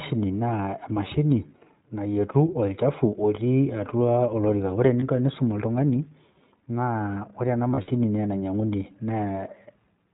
mashini naa emashini nayietu olchafu otii atua olorika. Ore eniko enisumi oltung'ani naa ore ena mashini naa enainyiang'uni